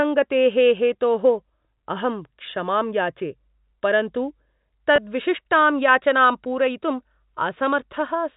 असङ्गतेः हेतोः अहं क्षमां याचे। परन्तु तत् विशिष्टां याचनां पूरयितुं असमर्थः अस्मि।